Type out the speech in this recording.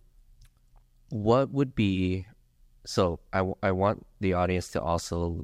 what would be so I, I want the audience to also